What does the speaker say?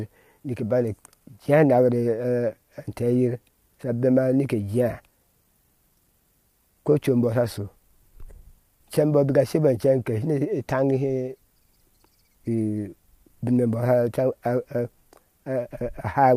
nike bane jea a nabare a. anteyir sha bema nike jea ko coi embɔ sha sho ceŋ embɔ bika ashebɔ ceŋ ke shine etaŋihe iiu bin me embɔta aa